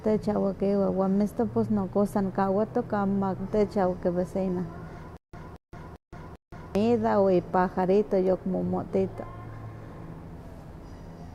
tehahwakiwi, wan miston pues nohko san nikahwatok nio amo ma tecahwaki vecino, icomida o ipajarito yokimomohtito.